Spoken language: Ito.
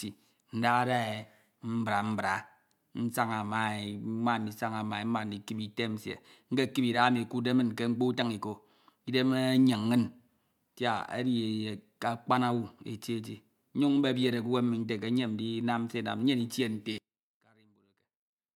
ndahada e mbra mbra. Nsaña ma e, mma ndisaña ma e, mma ndikip item nsie. Nkekip idahami nte e kindde min ke mkpo utin iko, idem enyek inñ eti eti. Edi akpan owu eti eti. Nnyeñ mbebiere ke unsem mi nte nyem ndinam nte nyam nditie nte e ke arimbud eke.